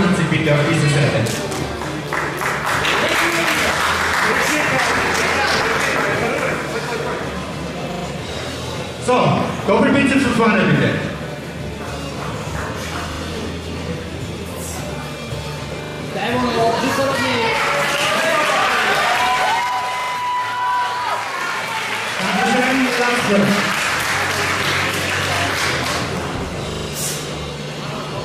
bitte auf diese Seite. So, Doppelpitze zu vorne bitte.